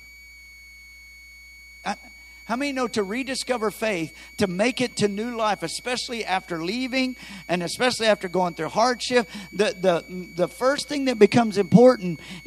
How many know to rediscover faith, to make it to new life, especially after leaving and especially after going through hardship? The, the, the first thing that becomes important